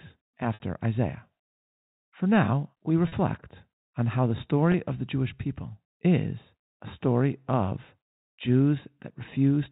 after Isaiah. For now, we reflect on how the story of the Jewish people is a story of Jews that refuse